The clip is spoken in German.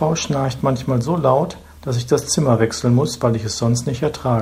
schnarcht manchmal so laut, dass ich das Zimmer wechseln muss, weil ich es sonst nicht ertrage.